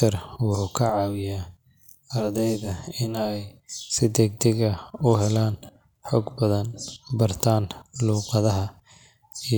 wuxuu ka caawiyaa ardayda in ay si degdeg ah u helaan xog badan, bartaan luqadaha,